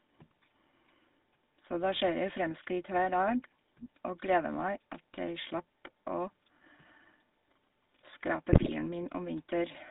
Så da ser jeg fremskritt hver dag, og gleder meg at jeg slapp å skrape bilen min om vinter